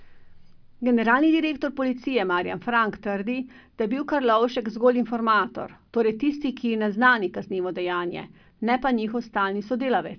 Generalni direktor policije Marjan Fank trdi, da je bil Karlovšek zgolj informator, torej tisti, ki naznani kaznivo dejanje, ne pa njihov stalni sodelavec.